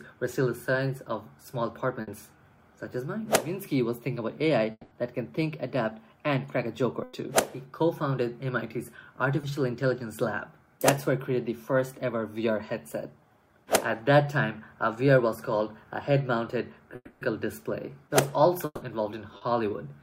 were still the size of small apartments, such as mine. Minsky was thinking about AI that can think, adapt, and crack a joke or two. He co-founded MIT's Artificial Intelligence Lab, that's where I created the first ever VR headset. At that time, a VR was called a head-mounted graphical display. He was also involved in Hollywood,